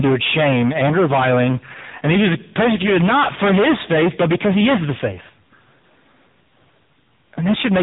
endured shame and reviling, and he was persecuted not for his faith, but because he is the faith. And that should make